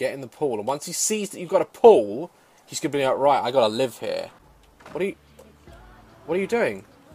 get in the pool, and once he sees that you've got a pool, he's gonna be like, right, I gotta live here. What are you What are you doing?